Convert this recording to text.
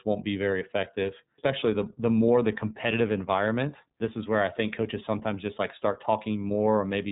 won't be very effective. Especially the the more the competitive environment. This is where I think coaches sometimes just like start talking more, or maybe